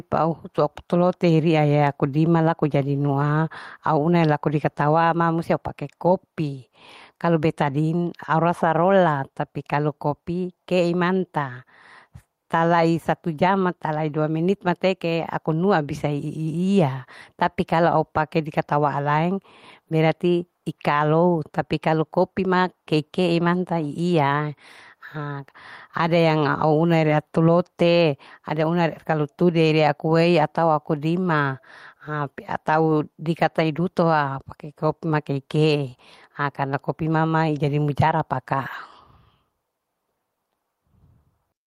nepa au hutu. au kutu lote laku riyaya ko dima laku jadi nua au una laku dikatawa ma musti u pake kopi kalu betadin au rasa rola tapi kalu kopi kei manta talai satu jam. talai dua menit matei ke aku nua abisa tapi kalau au pake dikatawa au laeng berarti ikalo tapi kalau kopi ma keke imanta iya ada yang au una rea telote adauna rea kalu tude rea aku wei atau rea aku dima atau dika tau duto pake kopi makeke karna kopi mama jadi imujara paka.